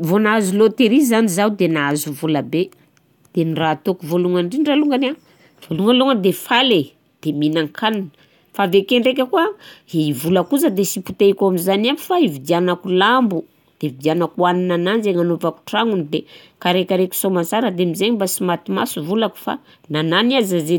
Vo nahazo loteria zany zaho de nahazo vola be de ny raha ataoko vôlohany ndrindra alôhany an: vôlohany aloha de faly e de minan-kanina fa aveke ndraika koà i vola kosa de sy potehiko am'zany ihany fa ividianako lambo de ividianako haninananjy de agnanaovako tragnony de karakaraiko soa amansara de am'zaigny mba sy maty maso volako fa lany aza zay